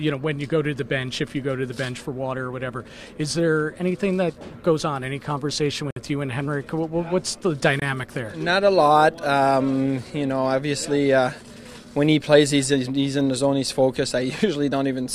you know when you go to the bench if you go to the bench for water or whatever is there anything that goes on any conversation with you and henrik what's the dynamic there not a lot um, you know obviously uh, when he plays he's, he's in the zone he's focused i usually don't even